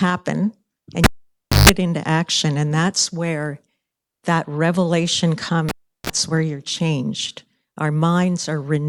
happen and it into action. And that's where that revelation comes that's where you're changed. Our minds are